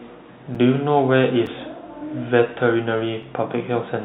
Do YOU know Where IS Veterinary Public Health Centre